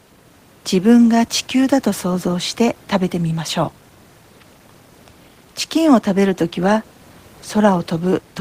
自分が地球だと想像して食べてみましょう。チキンを食べるときは、空を飛ぶ